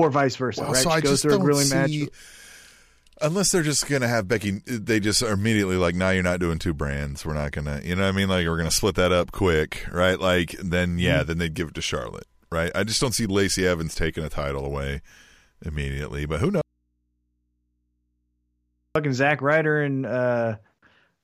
vice versa. Well, right? So she I goes through a grueling see... match. Unless they're just gonna have Becky, they just are immediately like, "Now nah, you're not doing two brands. We're not gonna, you know, what I mean, like we're gonna split that up quick, right? Like then, yeah, mm-hmm. then they'd give it to Charlotte, right? I just don't see Lacey Evans taking a title away immediately, but who knows? fucking Zack Ryder and uh,